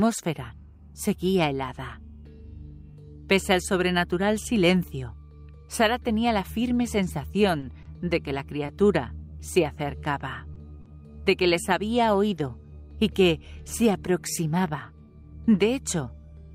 atmósfera seguía helada. Pese al sobrenatural silencio, Sara tenía la firme sensación de que la criatura se acercaba, de que les había oído y que se aproximaba. De hecho,